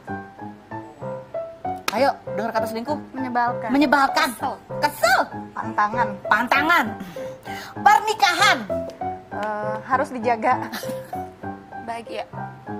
Ayo, dengar kata selingkuh. Menyebalkan. Menyebalkan. Kesel. Kesel Pantangan. Pantangan. Pernikahan. Uh, harus dijaga. Bahagia.